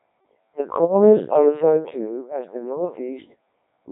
The corners are referred to as the North-East,